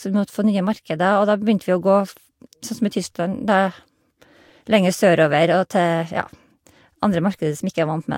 Så vi måtte få nye markeder, og da begynte vi å gå, f sånn som i Tyskland, da, lenger sørover og til, ja, andre markeder som ikke er vant med